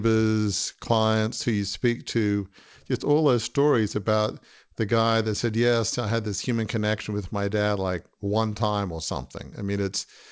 neighbors, clients who you speak to. Just all those stories about the guy that said, Yes, I had this human connection with my dad like one time or something. I mean, it's,